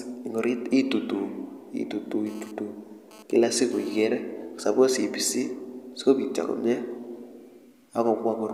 eng orit itutu itutu itutu kila siku ikere suppose ipisi sikobityo komye akobwa korwai